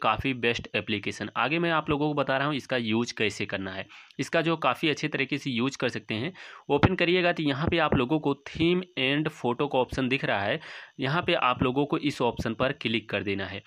काफ़ी best application आगे मैं आप लोगों को बता रहा हूँ इसका यूज कैसे करना है इसका जो काफ़ी अच्छे तरीके से यूज कर सकते हैं ओपन करिएगा तो यहाँ पर आप लोगों को थीम एंड फोटो का ऑप्शन दिख रहा है यहाँ पर आप लोगों को इस ऑप्शन पर क्लिक कर देना है